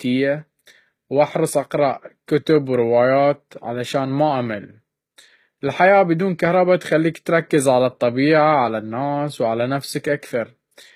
زيتية، وأحرص أقرأ كتب وروايات عشان ما أمل. الحياة بدون كهرباء تخليك تركز على الطبيعة، على الناس، وعلى نفسك أكثر.